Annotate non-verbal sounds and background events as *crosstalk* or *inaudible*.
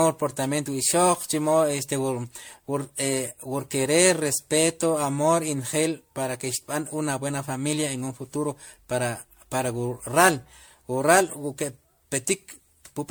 rkomportamiento wu ixoq chemo wur *hesitation* wu rkerer respeto, amor para ke xtb'an una buena familiaen un futuro para para wuraal, wu raal ke'petik pu